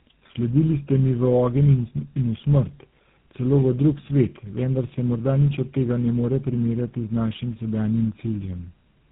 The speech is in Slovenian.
Sledili ste mi v ogenj in v smrt, celo v drugi svet, vendar se morda nič od tega ne more primerjati z našim sedanjim ciljem.